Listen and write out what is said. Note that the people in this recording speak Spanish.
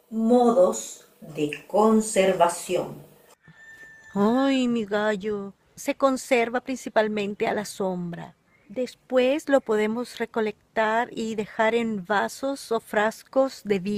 Modos de conservación. Ay, mi gallo. Se conserva principalmente a la sombra. Después lo podemos recolectar y dejar en vasos o frascos de